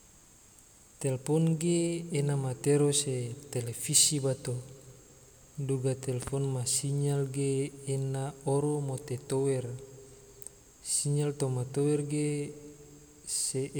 Telpon ge ena matero se televisi bato, duga telfon ma sinyal ge ena oro mote tower, sinyal toma tower ge se